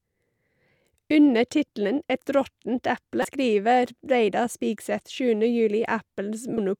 Under tittelen «Et råttent eple» beskriver Reidar Spigseth 7. juli Apples